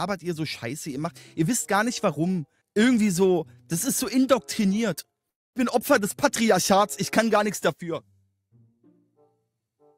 labert ihr so Scheiße. Ihr macht, ihr wisst gar nicht warum. Irgendwie so, das ist so indoktriniert. bin Opfer des Patriarchats. Ich kann gar nichts dafür.